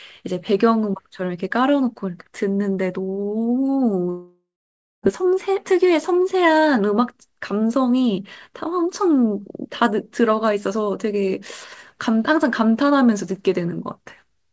이제 배경음악처럼 이렇게 깔아놓고 이렇게 듣는데 너무 그 섬세, 특유의 섬세한 음악 감성이 다 엄청 다 느- 들어가 있어서 되게 감, 항상 감탄하면서 듣게 되는 것 같아요.